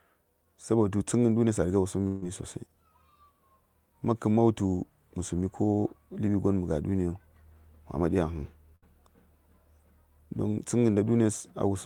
sabotu tsən ghən dunes a riga saɓami məni sosai ma kəm ma wutu mə suymi ko ləɓi gon mə ga ɗuniyiŋ ba ma dya huŋ don tsənghən ɗa dunes a wusuŋ